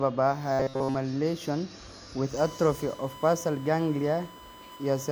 sababa hypomyelination with atrophy of basal ganglia iyo